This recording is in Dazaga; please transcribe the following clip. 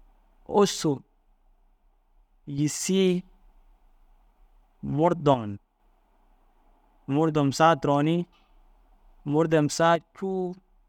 ûssu, yîssi, murdom. Murdom, saa, turoni, murdom, saa, cûu,